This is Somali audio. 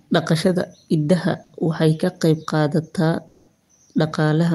Dhaqashada idaha waxay ka qayb qaadataa dhaqaalaha